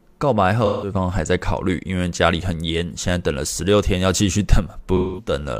告白后，方还在考虑，因为家里很严，现在等了十六天，要继续等吗？不等了